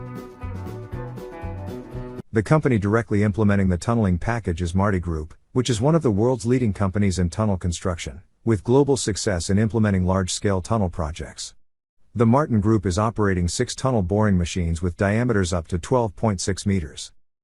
The company directly implementing the tunneling package is Marti Group, which is one of the world's leading companies in tunnel construction, with global success in implementing large scale tunnel projects. The Martin Group is operating six tunnel boring machines with diameters up to 12.6 meters.